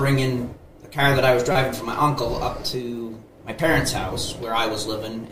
bringing the car that I was driving from my uncle up to my parents' house where I was living